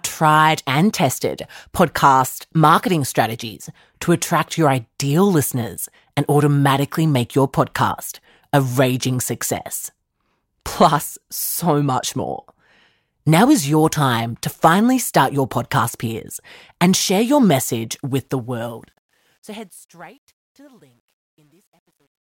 tried and tested podcast marketing strategies to attract your ideal listeners and automatically make your podcast a raging success. Plus, so much more. Now is your time to finally start your podcast peers and share your message with the world. So head straight to the link in this episode's